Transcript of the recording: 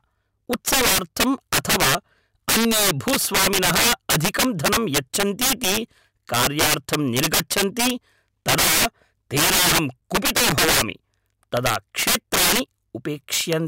उत्सवार्थम् अथवा अन्ये भूस्वामिनः अधिकं धनं यच्छन्तीति कार्यार्थं निर्गच्छन्ति, तदा तेनाहं कुपितो भवामि। तदा क्षेत्राणि उपेक्ष्यन्ते।